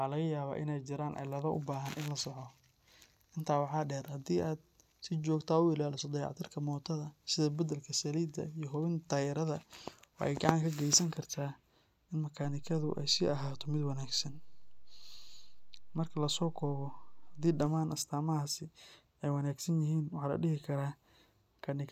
laga yaabaa in ay jiraan cilado u baahan in la saxo. Intaa waxaa dheer, haddii aad si joogto ah u ilaaliso dayactirka mootoada, sida beddelka saliidda iyo hubinta taayirrada, waxa ay gacan ka geysan kartaa in makaanikadu ay sii ahaato mid wanaagsan. Marka la soo koobo, haddii dhammaan astaamahaasi ay wanaagsan yihiin, waxaa la dhihi karaa makaanikada